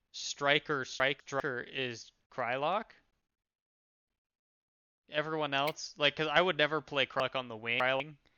striker striker is Kreilach. Everyone else, like, because I would never play Kreilach on the wing.